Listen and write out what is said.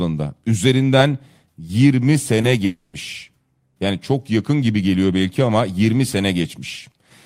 yılında. Üzerinden 20 sene geçmiş. Yani çok yakın gibi geliyor belki ama 20 sene geçmiş.